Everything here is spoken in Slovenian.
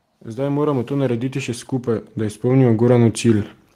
Zdaj moramo to narediti še skupaj, da izpolnimo Goranov cilj.